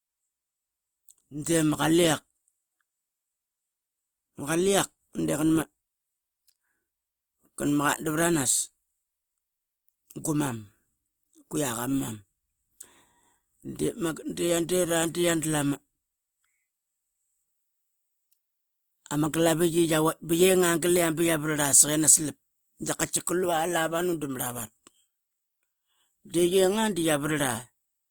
De ma Qaliak. Qaliak de qanma Katdaveranas guman nguiak ama mam. dep magat dia de ra diama glaviqi qi nging sak yian a slap daqatkika lua yia vanu dama Ravat di yiang a dia vrarla